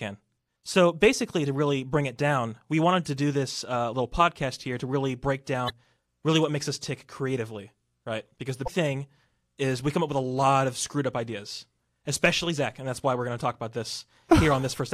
Can. So, basically, to really bring it down, we wanted to do this uh, little podcast here to really break down really what makes us tick creatively, right? Because the thing is we come up with a lot of screwed up ideas, especially Zach, and that's why we're going to talk about this here on this first